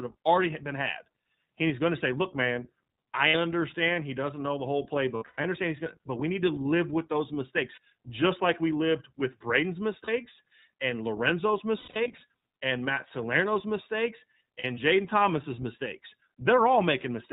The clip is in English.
have already been had. And he's going to say, look, man, I understand he doesn't know the whole playbook. And I understand he's going to, but we need to live with those mistakes, just like we lived with Braden's mistakes and Lorenzo's mistakes and Matt Salerno's mistakes and Jayden Thomas's mistakes. They're all making mistakes.